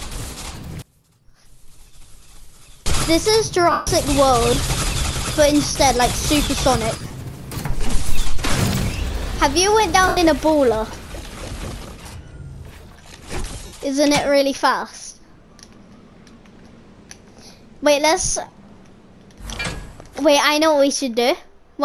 This is Jurassic World, but instead like supersonic. Have you went down in a baller? Isn't it really fast? Wait, let's... Wait, I know what we should do.